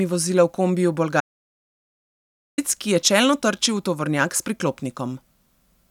vozila v kombiju bolgarskih tablic, ki je čelno trčil v tovornjak s priklopnikom.